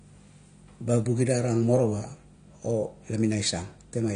Ba buginar ang. Morowa o laminias ang temaieng.